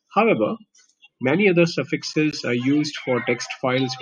However, many other suffixes are used for text files